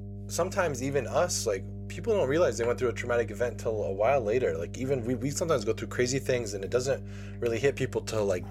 sometimes even us like people don't realize they went through a traumatic event till a while later like even we, we sometimes go through crazy things and it doesn't really hit people till like